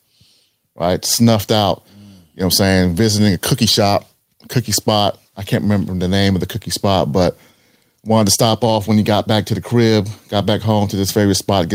Right? Snuffed out. You know what I'm saying? Visiting a cookie shop, cookie spot. I can't remember the name of the cookie spot, but wanted to stop off when he got back to the crib, got back home to this favorite spot to get